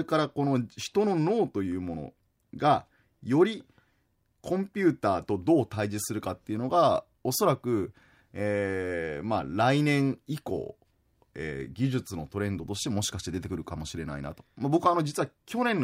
からこの人の脳というものがよりコンピューターとどう対峙するかっていうのがおそらく、えーまあ、来年以降えー、技術のトレンドとしてもしかして出てくるかもしれないなと、まあ、僕はあの実は去年の